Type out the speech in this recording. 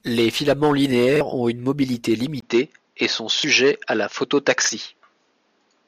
Les filaments linéaires ont une mobilité limitée et sont sujets à la phototaxie.